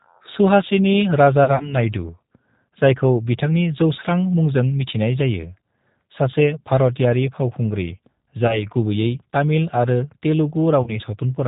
सुहासिनी राजाराम नायडु, जायखौ बिथांनि जौस्रां मुंजों मिथिनाय जायो, सासे भारतयारि फावखुंग्रि गुबैयै तामिल आरो तेलुगु रावनि सावथुनफोराव